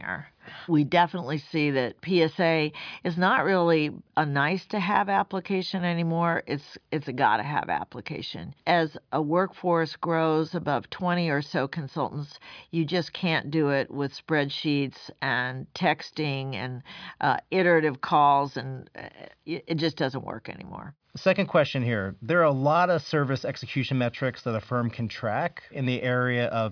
we definitely see that PSA is not really a nice to have application anymore. It's it's a got to have application. As a workforce grows above 20 or so consultants, you just can't do it with spreadsheets and texting and uh, iterative calls and uh, it just doesn't work anymore. Second question here. There are a lot of service execution metrics that a firm can track in the area of